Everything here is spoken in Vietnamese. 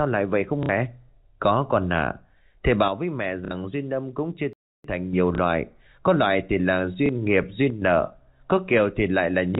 lại vậy không mẹ? Có con ạ. À. Thầy bảo với mẹ rằng duyên âm cũng chia thành nhiều loại. Có loại thì là duyên nghiệp, duyên nợ. Có kiểu thì lại là những